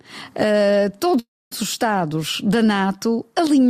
uh, todos os Estados da NATO